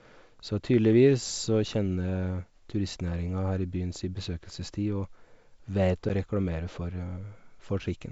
Så tydeligvis så kjenner turistnæringa her i byen si besøkelsestid og vet å reklamere for for trikken.